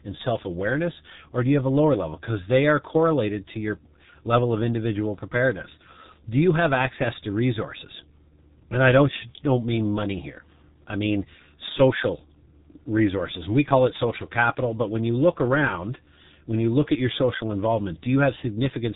and self awareness, or do you have a lower level? Because they are correlated to your level of individual preparedness. Do you have access to resources? And I don't don't mean money here. I mean social resources. We call it social capital, but when you look around, when you look at your social involvement, do you have significant